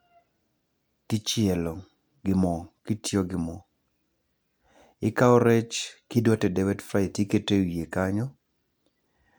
to ichielo gi mo kitiyo gimo. Ikawo rech kidwa tede wet fry to iketo ewiye kanyo